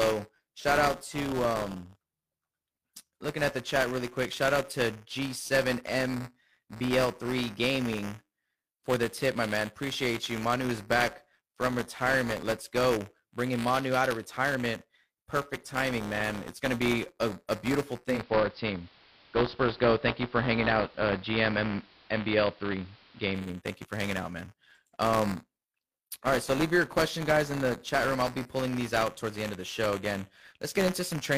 below. Shout out to um, looking at the chat really quick. Shout out to G7MBL3 Gaming for the tip, my man. Appreciate you. Manu is back from retirement. Let's go. Bringing Manu out of retirement perfect timing, man. It's going to be a, a, beautiful thing for our team. Go Spurs, go! Thank you for hanging out, uh, GM MBL three Gaming. Thank you for hanging out, man. Um, all right, so leave your question, guys, in the chat room. I'll be pulling these out towards the end of the show. Again, let's get into some training